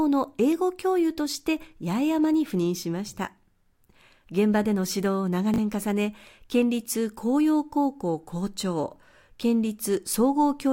の英語教諭として八重山に赴任しました現場での指導を長年重ね県立紅葉高校校長県立総合教